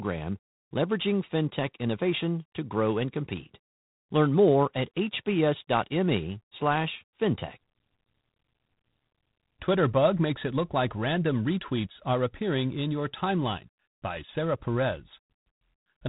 program, Leveraging FinTech Innovation to Grow and Compete. Learn more at hbs.me slash fintech. Twitter bug makes it look like random retweets are appearing in your timeline by Sarah Perez. A